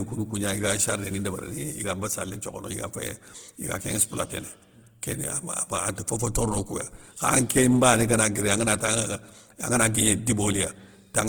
kou gna iga sardé ni ndébérini, iga bassalé nthiokhono iga féyé, iga kén exploiténé, kéni ya awa aba ante fofo torono kouwa, khanké mbané gana guiri angana tanŋe angana kigné diboliya, tanŋa